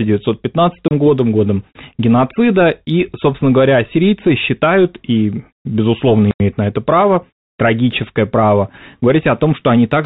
1915 годом, годом геноцида. И, собственно говоря, сирийцы считают и, безусловно, имеют на это право, трагическое право. Говорите о том, что они также